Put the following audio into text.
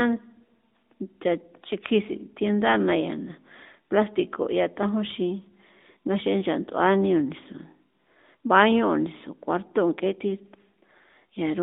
ntha chukjisi tiendana yana plastico ya tajunxi ya xen ncha nd'uani onison baño o nisun cuarto ng'e thi, ya